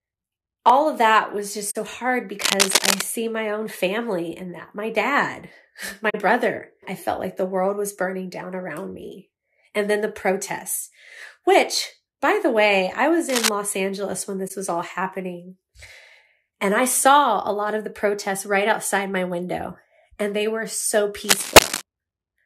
All of that was just so hard because I see my own family and that my dad, my brother. I felt like the world was burning down around me. And then the protests. Which, by the way, I was in Los Angeles when this was all happening. And I saw a lot of the protests right outside my window, and they were so peaceful.